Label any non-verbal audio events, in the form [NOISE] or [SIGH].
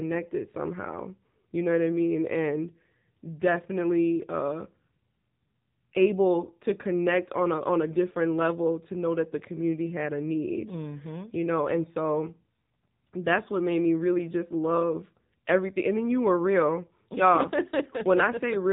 connected somehow. You know what I mean? And definitely uh, able to connect on a on a different level to know that the community had a need. Mm-hmm. You know, and so that's what made me really just love everything. And then you were real. Y'all, [LAUGHS] when I say real,